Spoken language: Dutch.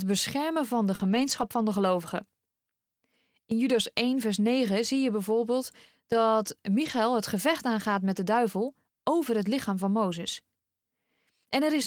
beschermen van de gemeenschap van de gelovigen. In Judas 1, vers 9 zie je bijvoorbeeld dat Michael het gevecht aangaat met de duivel over het lichaam van Mozes. En er is